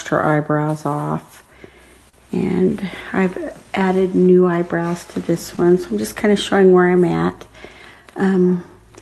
her eyebrows off and I've added new eyebrows to this one. So I'm just kind of showing where I'm at. Um,